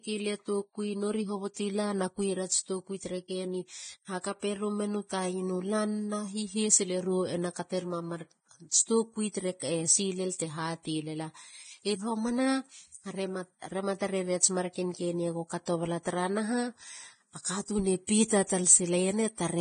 ke li ats tokui. nori hoboti la na kuier ats tokui tre keni. Hakape rumen u tainu lan a hihe silerou ena kate rumats tokui tre si len te hatei lala. I romana are ma tarera mats marken keni ego kato bata taranaha katun e pita silena e